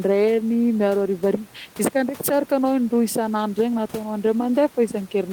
mandreny miaro harivariva. Izy koà tsy arakanô in-droa isanandro zegny natônô in-dray mandeha fô isa-kerinandro,